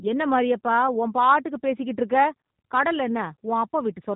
என்ன மாரியப்பா உன் பாட்டுக்கு பேசிட்டு இருக்க , கடல் என்ன உன் அப்பன் வீட்டு